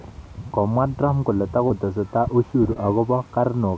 Komwa Trump kole takotesetai ushuru akobo karnok